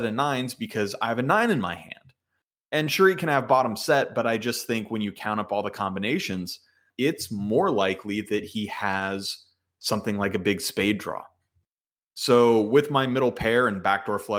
of nines because I have a nine in my hand. And sure, he can have bottom set, but I just think when you count up all the combinations, it's more likely that he has something like a big spade draw. So with my middle pair and backdoor flush